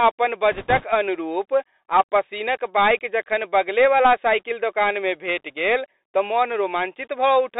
अपन बजटक अनुरूप आ पसिन्न क बाइक जखन बगलेवला साइकिल दोकानमे भेटि गेल तँ मोन रोमांचित भऽ